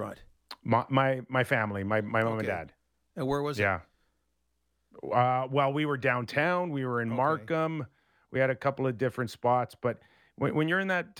My my, my family, my my mom okay. and dad. And where was yeah. it? Yeah. Uh, well, we were downtown. We were in okay. Markham. We had a couple of different spots, but when, when you're in that